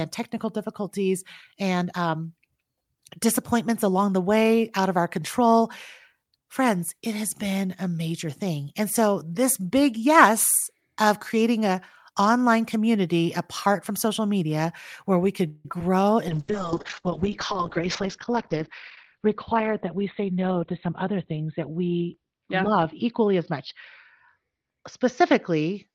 technical difficulties and um, disappointments along the way out of our control friends, it has been a major thing. And so this big yes of creating a online community apart from social media where we could grow and build what we call GraceLaced Collective required that we say no to some other things that we yeah. love equally as much. Specifically,